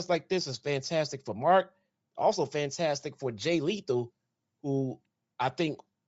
like this is fantastic for Mark, also fantastic for Jay Lethal, who I think